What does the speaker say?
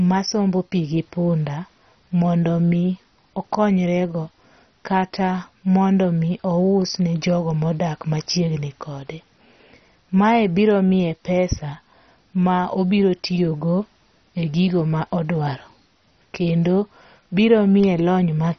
masombo pi gi punda mondo mi okonyre go kata mondo mi ous ne jogo modak machiegni kode. Mae biro miye pesa ma obiro tiyogo e gigo ma odwaro. Kendo biro miye lony